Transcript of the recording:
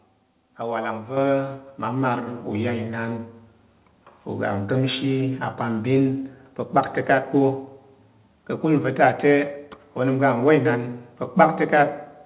awalang va̱ mma mar u ya inan ugu nka̱mshe apambin pa̱ kpakta̱kat ko ka̱kul nva̱ ta te onəm ga ngwa inan pa̱ kpakta̱kat